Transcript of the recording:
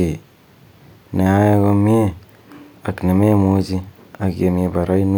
ki ne ae komnye , ak nememuchi , ak yemii barainwek